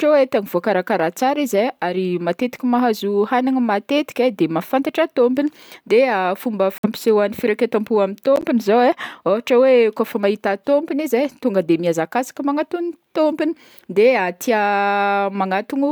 hoe tegna voakarakara tsara izy e, ary matetiky mahazo hagniny matetiky, de mahafantatra tômpony, fomba fampisehoagny firaketam-po amy tômpony zao, kaofa mahita tômpony zao tonga de mihazakazaka magnatony tômpony de tià magnatony